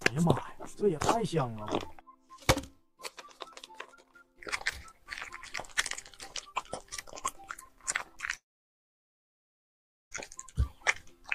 哎呀妈呀，这也太香了！